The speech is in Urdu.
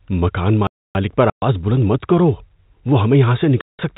مکان مالک پر آواز بلند مت کرو۔ وہ ہمیں یہاں سے نکال سکتا